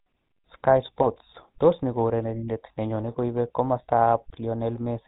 (Sky Sports) Tos, ni kourerenindet ninyone koibe komastab Lionel Messi?